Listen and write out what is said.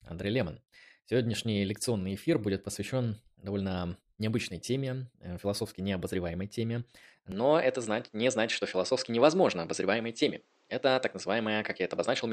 Андрей Лемон. Сегодняшний лекционный эфир будет посвящен довольно необычной теме, э, философски необозреваемой теме, но это знать, не значит, что философски невозможно обозреваемой теме. Это так называемая, как я это обозначил,